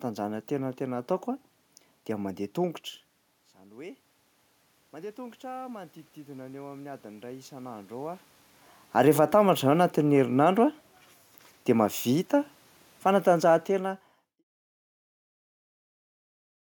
fanatanjanantena tena ataoko a dia mandeha tongotra, zany hoe mandeha tongotra manodidididina ny eo amin'ny adiny iray isan'andro eo aho ary rehefa atambatra zany ao anatin'ny erinandro a, de mahavita fanatanjahantena eo amin'ny adiny enina